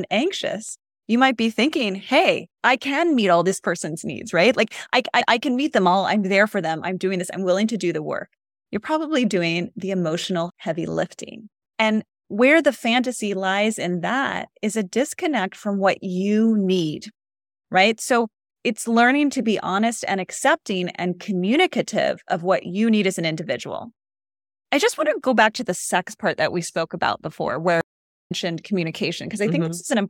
anxious, you might be thinking, hey, I can meet all this person's needs, right? Like I, I, I, can meet them all. I'm there for them. I'm doing this. I'm willing to do the work. You're probably doing the emotional heavy lifting. And where the fantasy lies in that is a disconnect from what you need, right? So it's learning to be honest and accepting and communicative of what you need as an individual. I just want to go back to the sex part that we spoke about before, where mentioned communication, because I think mm-hmm. this is an